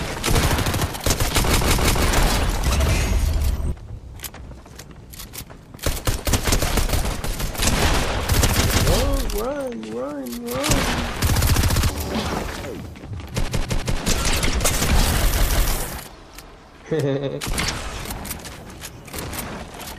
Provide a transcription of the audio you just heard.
Not.